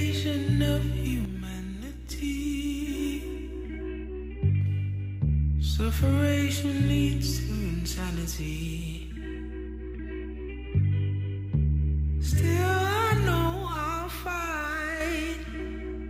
of humanity. Sufferation leads to insanity.